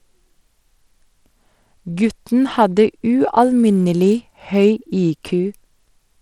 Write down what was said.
Gutten hadde ualminnelig høy IQ.